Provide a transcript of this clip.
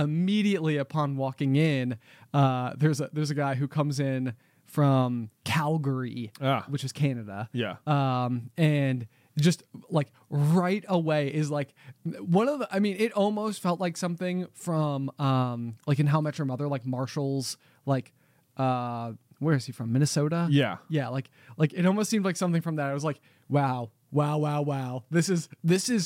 immediately upon walking in, uh there's a there's a guy who comes in from Calgary, ah. which is Canada. Yeah. Um, and just like right away is like one of the I mean, it almost felt like something from um like in How I Met Your Mother, like Marshall's like uh where is he from? Minnesota? Yeah. Yeah, like like it almost seemed like something from that. I was like, wow, wow, wow, wow. This is this is